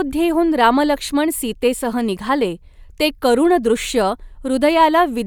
अयोध्येहून रामलक्ष्मण सीतेसह निघाले ते करुण दृश्य हृदयाला